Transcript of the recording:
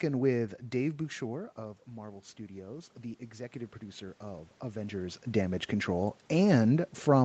with Dave Bushore of Marvel Studios, the executive producer of Avengers Damage Control, and from